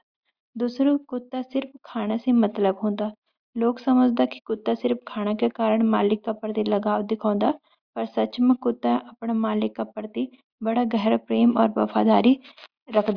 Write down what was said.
करदा। कुत्त्यां का सिर्फ खाना सै मतलब हुंदा - लोग समझदा कि कुत्ता सिर्फ खाना के कारण मालिक का प्रति लगाव दिखौंदा, पर सच मं कुत्ता अपन मालिक का प्रति बड्ड गहर प्रेम और बफादारी रखदा।